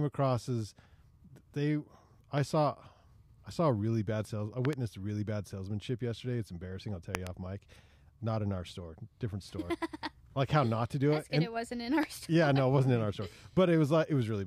across as they i saw i saw a really bad sales i witnessed a really bad salesmanship yesterday it's embarrassing i'll tell you off mic not in our store different store like how not to do it. and it wasn't in our store. Yeah, no, it wasn't in our store. But it was like it was really